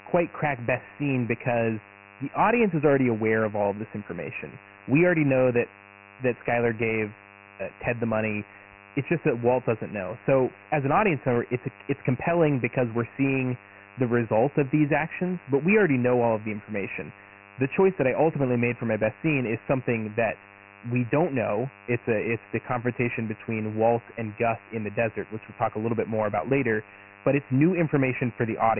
quite crack best scene because the audience is already aware of all of this information. We already know that that Skyler gave uh, Ted the money. It's just that Walt doesn't know. So as an audience member, it's a, it's compelling because we're seeing the result of these actions, but we already know all of the information the choice that I ultimately made for my best scene is something that we don't know. It's a it's the confrontation between Walt and Gus in the desert, which we'll talk a little bit more about later, but it's new information for the